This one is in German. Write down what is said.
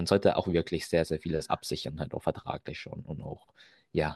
Man sollte auch wirklich sehr, sehr vieles absichern, halt auch vertraglich schon und auch, ja,